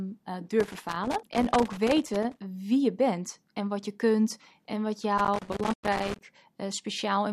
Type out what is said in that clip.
eh, durven falen. En ook weten wie je bent en wat je kunt en wat jou belangrijk, speciaal en